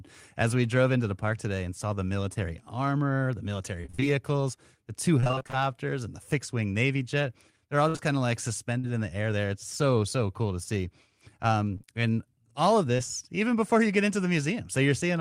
as we drove into the park today and saw the military armor, the military vehicles, the two helicopters, and the fixed wing Navy jet. They're all just kind of like suspended in the air there. It's so, so cool to see. Um, and all of this even before you get into the museum. So you're seeing